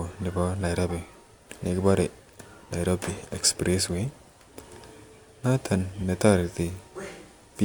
nebo Nairobi. Nekibore Nairobi express way ih noton netoreti